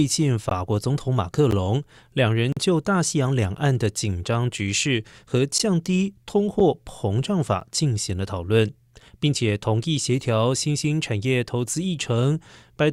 见法国总统马克龙，两人就大西洋两岸的紧张局势和降低通货膨胀法进行了讨论，并且同意协调新兴产业投资议程。拜